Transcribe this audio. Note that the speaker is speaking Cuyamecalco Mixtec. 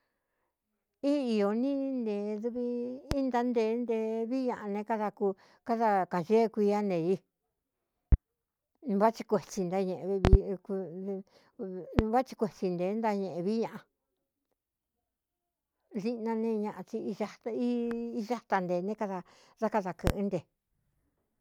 í īō ní ntee duvi íntánteé nte vií ñaꞌa ne káda ku káda kāñee kuiá ne i vá kts ꞌvá tsi kuetsī ntēé ntañeꞌvi ñaꞌa siꞌna ne ñaꞌa tsi ixá ta nteē né kada dá kada kɨ̄ꞌɨ́n nte.